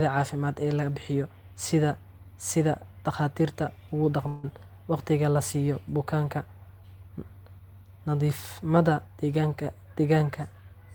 caafimaad ee la bixiyo, sida sida dhakhaatiirta u dhaqmaan, waqtiga la siiyo bukaanka, nadiifnimada deegaanka,